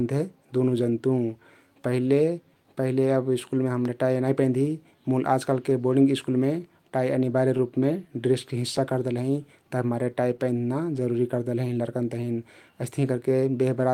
बाँधे दुनु जन्तु । पहिले पहिले अब स्कुलमे हम्रे टाई नाई पैधी मुल आजकलके बोर्डिङ्ग स्कुलमे टाई अनिबार्य ड्रेसके हिंस्सा करदेहले हँइ तभिमारे टाई पैंधना जरुरी करदेहले हँइ लरकन तहिन । अइस्तहीं करके वेह